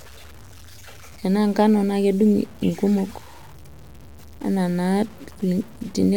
tenaa enkano naa kedungo inkumok ,ana naa tenilo